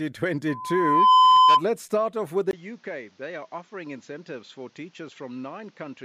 2022. But let's start off with the UK. They are offering incentives for teachers from nine countries,